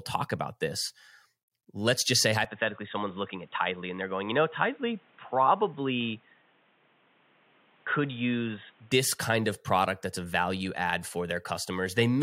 talk about this. Let's just say, hypothetically, someone's looking at Tithely and they're going, you know, Tithely probably could use this kind of product that's a value add for their customers. They may